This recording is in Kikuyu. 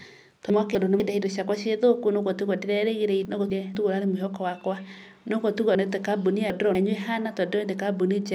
tondũ nĩ mwakĩndehera indo ciakwa ciĩthũku. Na ũguo tiguo ndĩrerĩgĩrĩire, natiguo ũrarĩ mwĩhoko wakwa, noguo tiguo ndĩronete kambuni yanyu ĩhana, tondũ ndĩroĩ nĩ kambuni njega,